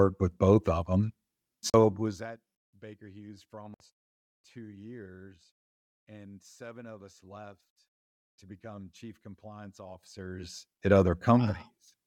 work with both of them. So was at Baker Hughes for almost two years, and seven of us left to become chief compliance officers at other companies. Wow.